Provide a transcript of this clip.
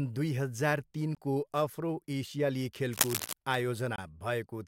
दुई हजार तिनको अफ्रो, एसियाली खेलकुद आयोजना भएको